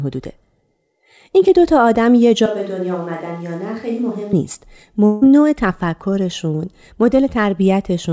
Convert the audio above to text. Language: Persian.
حدوده اینکه دو تا آدم یه جا به دنیا اومدن یا نه خیلی مهم نیست مهم نوع تفکرشون مدل تربیتشون